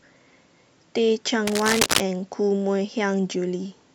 Teh Cheang Wan and Koh Mui Hiang Julie